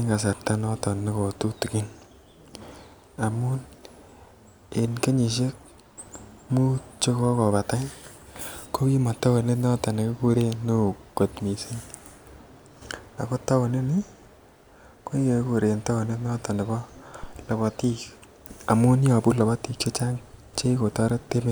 kasarta noton ne ko tutikin amun kenyisiek muut Che kokobata ko taonit nekomakoo mising ako taonit ko kikuren taonit nebo labatik amun yobu labatik chechang Che ki kotoret emet